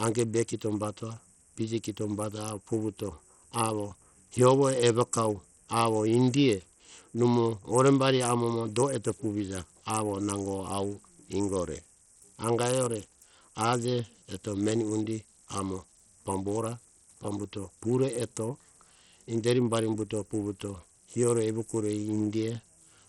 angebe kito humatoa pije kito humatoa vuvuto awo hiovu evekau awo indiea imo orembari amo do eto vuvija awo nango au ingore. Anga eure aje eto meni undi amo pambora pambuto pure eto inderi bari humbuto vuvuto hiore evekio india